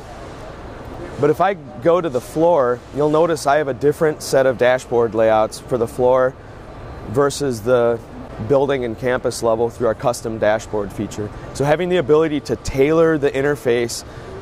But if I go to the floor, you'll notice I have a different set of dashboard layouts for the floor versus the building and campus level through our custom dashboard feature. So having the ability to tailor the interface